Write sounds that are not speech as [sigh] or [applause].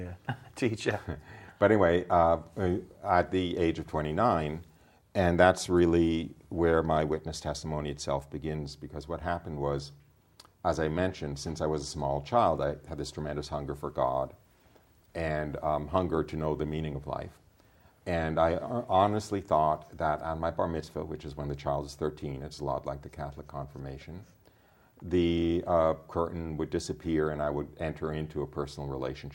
yeah, yeah. [laughs] [laughs] teach. Yeah. but anyway, uh, uh, at the age of 29, and that's really where my witness testimony itself begins, because what happened was as I mentioned, since I was a small child, I had this tremendous hunger for God and um, hunger to know the meaning of life. And I uh, honestly thought that on my bar mitzvah, which is when the child is 13, it's a lot like the Catholic confirmation, the uh, curtain would disappear and I would enter into a personal relationship